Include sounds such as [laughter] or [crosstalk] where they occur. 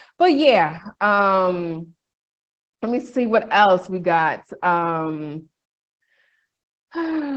but yeah, um, let me see what else we got. Um, [sighs]